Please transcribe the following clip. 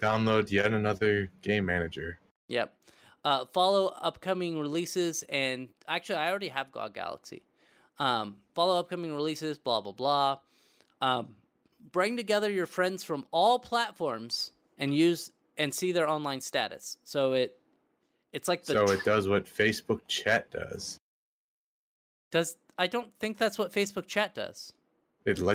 download yet another game manager. Yep. Uh, follow upcoming releases and actually, I already have GOG Galaxy. Um, follow upcoming releases, blah blah blah. Um, bring together your friends from all platforms and use and see their online status. So it it's like the so it does what Facebook chat does. Does I don't think that's what Facebook chat does it lets